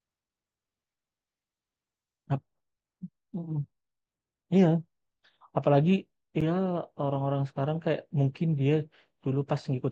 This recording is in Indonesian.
Ap- mm, iya, apalagi ya orang-orang sekarang kayak mungkin dia dulu pas ngikutin